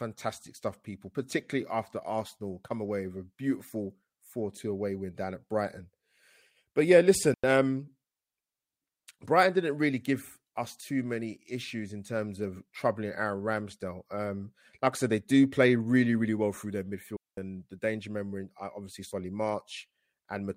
fantastic stuff, people, particularly after Arsenal come away with a beautiful 4 2 away win down at Brighton. But yeah, listen, um, Brighton didn't really give us too many issues in terms of troubling Aaron Ramsdale. Um, like I said, they do play really, really well through their midfield, and the danger member uh, obviously Solly March and